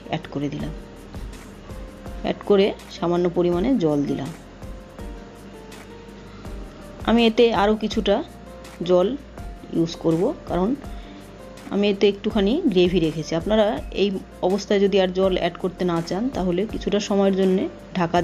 add করে দিলাম add করে সামান্য পরিমাণে জল দিলাম আমি এতে আরও কিছুটা জল ইউজ করব কারণ আমি এতে একটুখানি গ্রেভি রেখেছি আপনারা এই অবস্থায় যদি আর জল অ্যাড করতে না চান তাহলে কিছুটা সময়ের জন্য ঢাকা